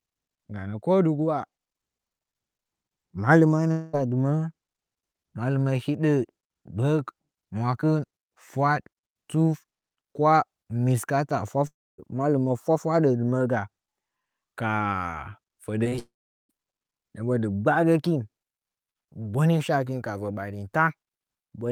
nggam ko dugu mallɨmə nə’ə dɨmə’ə mallɨmə hiɗə gbək mwakin fwaɗ tut, kwah miskaata fwafwaɗa malmə fwa fwadə dɨmə’əga a fədə nden bo afɨgbaagəkin boneshakin ka va ɓarintan bone